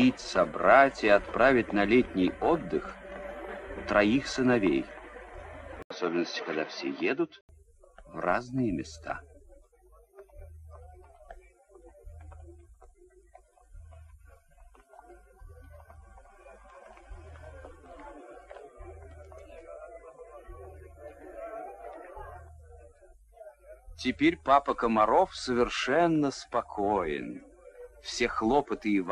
собрать и отправить на летний отдых троих сыновей – в особенности, когда все едут в разные места. Теперь папа Комаров совершенно спокоен. Все хлопоты и